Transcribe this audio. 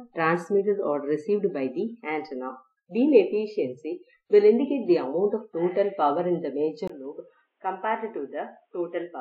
transmitted or received by the antenna. Beam efficiency will indicate the amount of total power in the major lobe compared to the total